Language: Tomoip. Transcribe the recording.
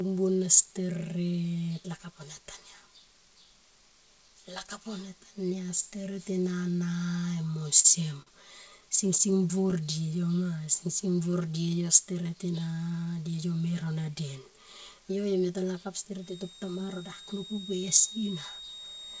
mbuo na steret lakap au na nia tania. Lakap au nia tania steret ena em osem singsing bor die yo ma. Sing sing buor die yo steret na die yo mer mona den yo mita lakap steret yo topu ta mar ao dakulik vue sina yo tago